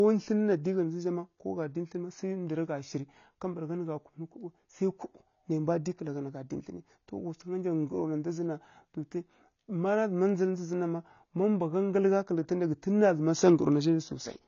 tlǝn na di gha na nza zǝ zha ma sai nigha vǝlighǝni kaɓo ma zhai gha kumanǝ tli ma mbwa gha ngal gha kǝla ghǝntǝn mbwa di tlǝ na sa ngǝrau na nza zǝ nina